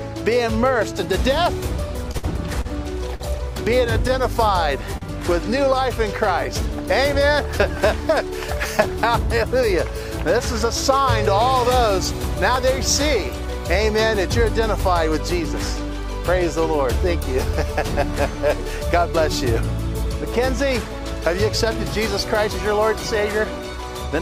Be immersed into death, being identified with new life in Christ. Amen. Hallelujah. This is a sign to all those now they see, amen, that you're identified with Jesus. Praise the Lord. Thank you. God bless you. Mackenzie, have you accepted Jesus Christ as your Lord and Savior? Then